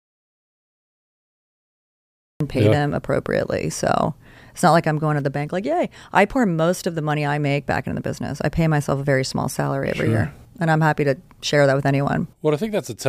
and pay yeah. them appropriately. So it's not like I'm going to the bank like, yay. I pour most of the money I make back into the business. I pay myself a very small salary every sure. year and I'm happy to share that with anyone. Well, I think that's a